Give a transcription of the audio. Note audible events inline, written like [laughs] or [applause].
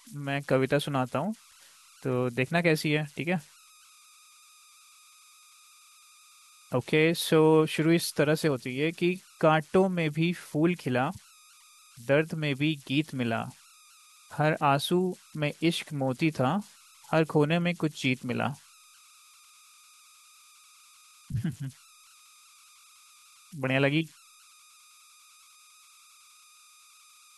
मैं कविता सुनाता हूँ तो देखना कैसी है ठीक है ओके सो शुरू इस तरह से होती है कि कांटों में भी फूल खिला दर्द में भी गीत मिला हर आंसू में इश्क मोती था हर खोने में कुछ जीत मिला [laughs] बढ़िया लगी